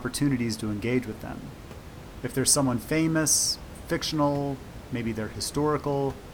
opportunities to engage with them. If there's someone famous, fictional, maybe they're historical,